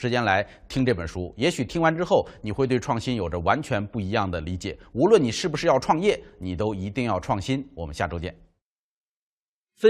时间来听这本书。也许听完之后，你会对创新有着完全不一样的理解。无论你是不是要创业，你都一定要创新。我们下周见。分